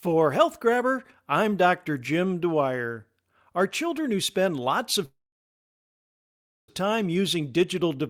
For Health Grabber, I'm Dr. Jim Dwyer. Are children who spend lots of time using digital